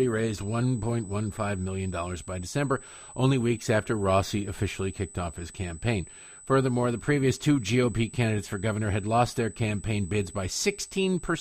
raised $1.15 million by December, only weeks after Rossi officially kicked off his campaign. Furthermore, the previous two GOP candidates for governor had lost their campaign bids by 16%